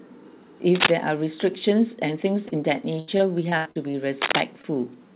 if there are restrictions and things in that nature we have to be respectful